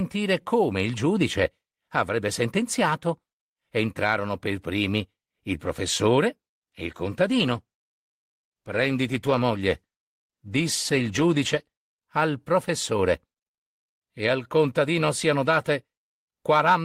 sentire come il giudice avrebbe sentenziato. Entrarono per primi il professore e il contadino. Prenditi tua moglie, disse il giudice al professore, e al contadino siano date quaranta